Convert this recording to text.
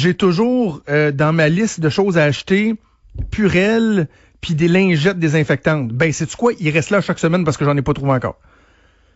toujours euh, dans ma liste de choses à acheter purelles, puis des lingettes désinfectantes. Ben, c'est quoi? Il reste là chaque semaine parce que j'en ai pas trouvé encore